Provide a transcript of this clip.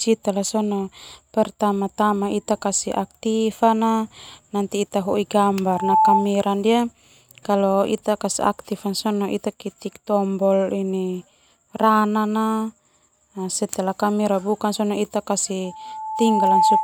digital sona anu pertama-tama ita kasih aktif nanti ita hoi gambar ita kasih aktif sona ketik tombol rana. Setelah kamera tinggal ita kasih